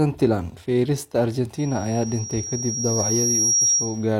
Santillan: Feerista Argentina ayaa dhintay kadib dhaawacyadii uu ka soo gaadhay